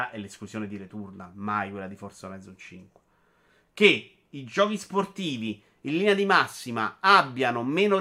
è l'esclusione di Returna, mai quella di Forza Horizon 5. Che i giochi sportivi in linea di massima abbiano meno